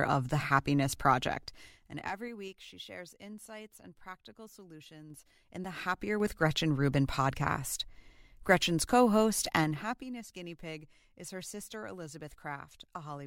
of The Happiness Project, and every week she shares insights and practical solutions in the Happier with Gretchen Rubin podcast. Gretchen's co-host and happiness guinea pig is her sister Elizabeth Craft, a Hollywood